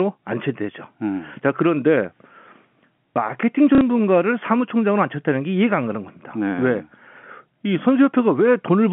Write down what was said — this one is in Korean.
안채되죠. 음. 자, 그런데 마케팅 전문가를 사무총장으로 앉혔다는게 이해가 안 가는 겁니다. 네. 왜? 이 선수협회가 왜 돈을